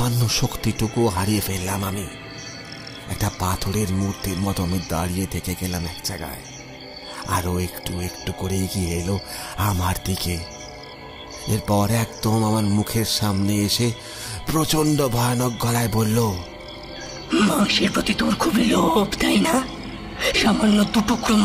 সামান্য শক্তিটুকু হারিয়ে ফেললাম আমি একটা পাথরের মূর্তির মতো আমি দাঁড়িয়ে থেকে গেলাম এক জায়গায় আরও একটু একটু করে এগিয়ে এলো আমার দিকে এরপর একদম আমার মুখের সামনে এসে প্রচণ্ড ভয়ানক গলায় বলল মাংসের প্রতি তোর খুবই লোভ তাই না সামান্য দুটুকরো